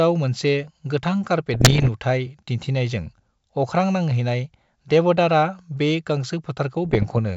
मोनसे गोथां कारपेटनि नुथाय दिन्थिनायजों अख्रां नांहैनाय देवदारा बे गांसो फोथारखौ बेंख'नो।